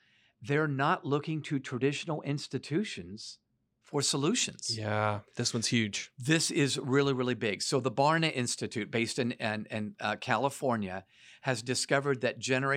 they're not looking to traditional institutions for solutions. Yeah, this one's huge. This is really, really big. So the Barna Institute, based in, in, in uh, California, has discovered that Generation